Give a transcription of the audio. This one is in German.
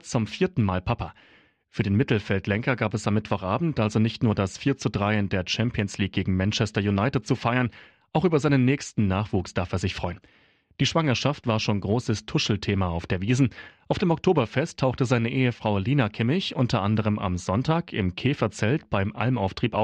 zum vierten Mal Papa. Für den Mittelfeldlenker gab es am Mittwochabend also nicht nur das 4 zu 3 in der Champions League gegen Manchester United zu feiern, auch über seinen nächsten Nachwuchs darf er sich freuen. Die Schwangerschaft war schon großes Tuschelthema auf der Wiesen. Auf dem Oktoberfest tauchte seine Ehefrau Lina Kimmich unter anderem am Sonntag im Käferzelt beim Almauftrieb